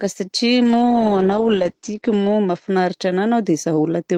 Ka satria moa anao olona tiako moa mahafinaritra anahy ianao dia zaho rahateo